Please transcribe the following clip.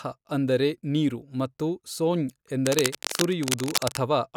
ಅಂದರೆ ನೀರು ಮತ್ತು ಸೋಙ್ ಎಂದರೆ ಸುರಿಯುವುದು ಅಥವಾ